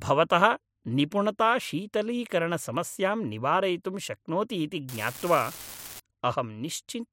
भवतः निपुणता शीतलीकरणसमस्यां निवारयितुं शक्नोति इति ज्ञात्वा अहम् निश्चिन्तः